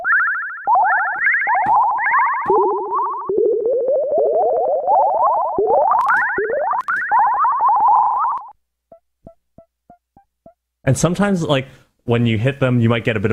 And sometimes, like, when you hit them, you might get a bit